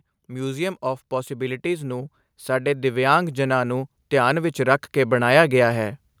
Museum of possibilities ਨੂੰ ਸਾਡੇ ਦਿੱਵਯਾਂਗ ਜਨਾਂ ਨੂੰ ਧਿਆਨ ਵਿੱਚ ਰੱਖ ਕੇ ਬਣਾਇਆ ਗਿਆ ਹੈ।